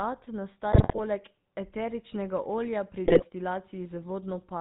nastaja poleg eteričnega olja pri destilaciji z vodno